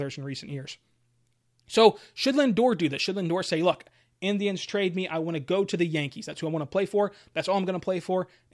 in recent years. So should Lindor do this? Should Lindor say, "Look, Indians trade me. I want to go to the Yankees. That's who I want to play for. That's all I'm going to play for."